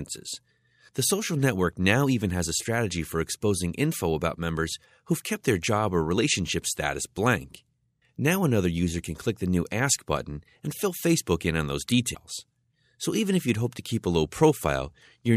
preferences. The social network now even has a strategy for exposing info about members who've kept their job or relationship status blank. Now another user can click the new Ask button and fill Facebook in on those details. So even if you'd hope to keep a low profile, your